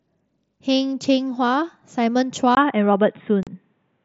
Heng Cheng Hwa Simon Chua and Robert Soon